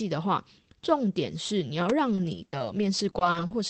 的话，重点是你要让你的面试官，或